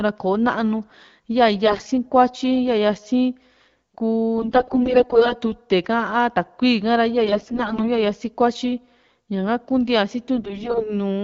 ra ko´o nanu ya yasi´n kuatyi ya yasi´n kuu ntakumii ra ko´e a tute ka a takuii ka ra ya yasi´n nanu iya yasi´n kuatyi ñaka kunti´a sitiuntiu yo